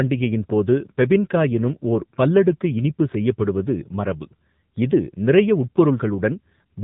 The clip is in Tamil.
பண்டிகையின் போது பெபின்கா எனும் ஓர் பல்லடுக்கு இனிப்பு செய்யப்படுவது மரபு, இது நிறைய உட்பொருள்களுடன்